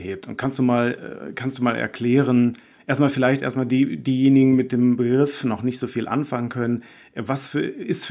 hebt. Und kannst du mal, äh, kannst du mal erklären, erstmal vielleicht erstmal die, diejenigen mit dem Begriff noch nicht so viel anfangen können, was für, ist